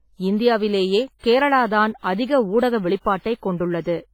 இந்தியாவிலேயே கேரளாதான் அதிக ஊடக வெளிப்பாட்டைக் கொண்டுள்ளது.